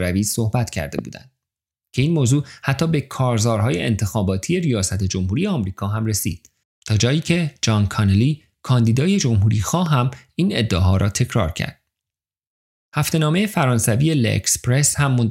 شوروی صحبت کرده بودند که این موضوع حتی به کارزارهای انتخاباتی ریاست جمهوری آمریکا هم رسید تا جایی که جان کانلی کاندیدای جمهوری خواهم هم این ادعاها را تکرار کرد نامه فرانسوی لکسپرس هم